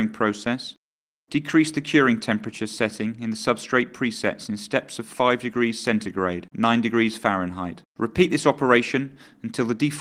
process, decrease the curing temperature setting in the substrate presets in steps of 5 degrees centigrade, 9 degrees Fahrenheit. Repeat this operation until the